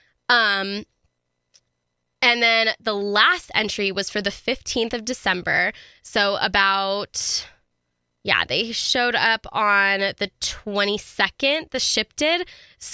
Um, and then the last entry was for the 15th of December. So about yeah, they showed up on the 22nd, the ship did.